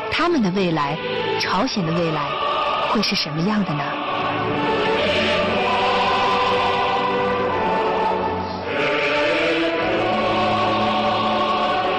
他们的未来，朝鲜的未来，会是什么样的呢？